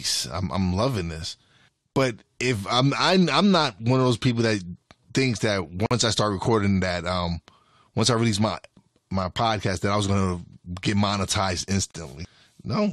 peace. I'm I'm loving this. But if I'm I'm I'm not one of those people that thinks that once I start recording that um once I release my my podcast that I was gonna get monetized instantly. No,